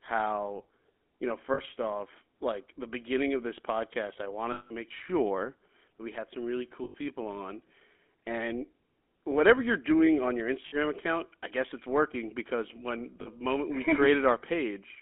how, you know, first off, like the beginning of this podcast, I wanted make sure that we had some really cool people on. And whatever you're doing on your Instagram account, I guess it's working because when the moment we created our page,